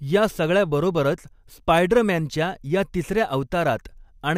या सगळ्याबरोबरच स्पायडरमॅनच्या या तिसऱ्या अवतारात